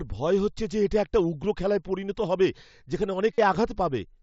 ভয় হচ্ছে যে এটা একটা উগ্র খেলায় পরিণত হবে যেখানে অনেকে আঘাত পাবে।